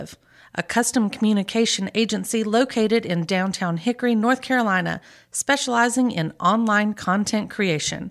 a custom communication agency located in downtown Hickory, North Carolina, specializing in online content creation.